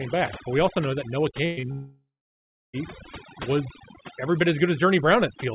back. But we also know that Noah Cain, healthy, was every bit as good as Journey Brown. It feels